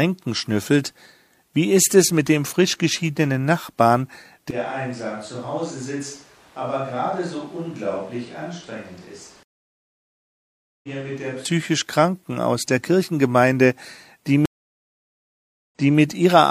Schränken schnüffelt, wie ist es mit dem frisch geschiedenen Nachbarn, der einsam zu Hause sitzt, aber gerade so unglaublich anstrengend ist? wir mit der psychisch Kranken aus der Kirchengemeinde, die mit ihrer